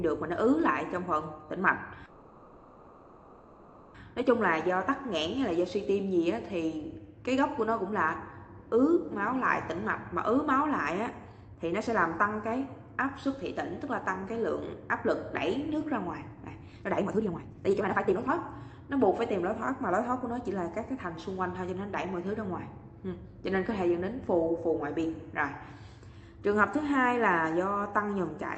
được mà nó ứ lại trong phần tĩnh mạch nói chung là do tắc nghẽn hay là do suy tim gì á, thì cái gốc của nó cũng là ứ máu lại tĩnh mạch mà ứ máu lại á, thì nó sẽ làm tăng cái áp suất thị tỉnh tức là tăng cái lượng áp lực đẩy nước ra ngoài Đây, nó đẩy mọi thứ đi ra ngoài tại vì chỗ này nó phải tìm lối thoát nó buộc phải tìm lối thoát mà lối thoát của nó chỉ là các cái thành xung quanh thôi cho nên đẩy mọi thứ ra ngoài ừ, cho nên có thể dẫn đến phù phù ngoại biên rồi trường hợp thứ hai là do tăng dòng chảy